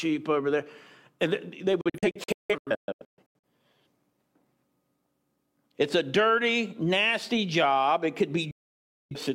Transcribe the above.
sheep over there and they would take care of them. It's a dirty, nasty job. It could be at